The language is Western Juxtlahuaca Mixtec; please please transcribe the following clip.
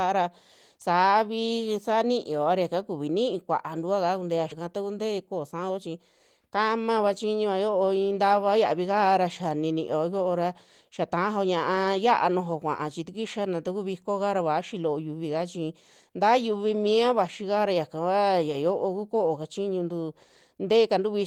ra saavi sa nioa ra yaka kuvi nii kuaatua ka kuntea yaka taku ntee ko'o sa'a yoo chi kamava chiñua yo'o intavao yavika ra xia ninioa yo'o ra xaa tajao ñaa xia nujuo kuaa chi takixana. taku viko kaara vaxii loo yuvi ka chi nta yuvi mia vaxi kaa ta yakakua ya yo'o ku ko'o kachiñuntu tekantu